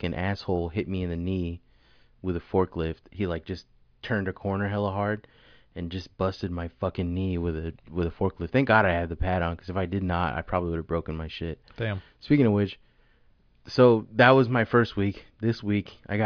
asshole hit me in the knee with a forklift. He like just turned a corner hella hard, and just busted my fucking knee with a with a forklift. Thank God I had the pad on because if I did not, I probably would have broken my shit. Damn. Speaking of which, so that was my first week. This week I got